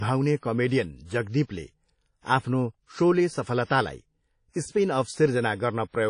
निभाउने कमेडियन जगदीपले आफ्नो सोले सफलतालाई स्पिनअफ सिर्जना गर्न प्रयोग